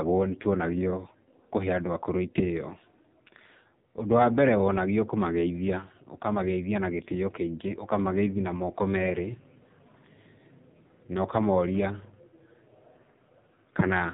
nĩtwonagio kũhe andũ akũrũ itĩo. Ũndũ wa mbere wonagio kũmageithia, ũkamageithia na gĩtĩo kĩingĩ, ũkamageithia na moko merĩ, no kamoria kana